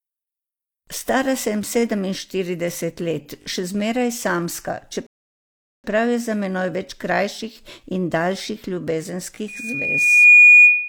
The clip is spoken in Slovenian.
Stara sem sedeminštirideset let, še zmeraj samska, čeprav je za menoj več krajših in daljših ljubezenskih zvez.